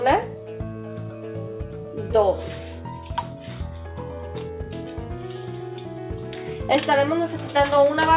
dos. Estaremos necesitando una